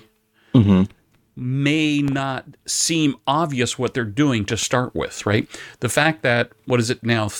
mm-hmm may not seem obvious what they're doing to start with, right? The fact that, what is it now,